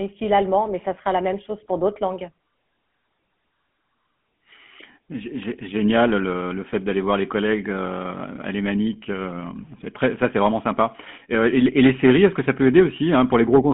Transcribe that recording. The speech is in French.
ici l'allemand, mais ça sera la même chose pour d'autres langues. Génial le, le fait d'aller voir les collègues euh, alémaniques, euh, c'est très, ça c'est vraiment sympa. Euh, et, et, les séries, est-ce que ça peut aider aussi hein, pour les gros